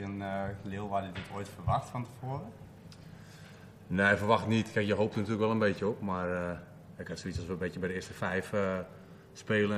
in uh, Leeuwarden dit ooit verwacht van tevoren? Nee, verwacht niet. Kijk, je hoopt er natuurlijk wel een beetje op. Maar uh, had als, zoiets als we een beetje bij de eerste vijf spelen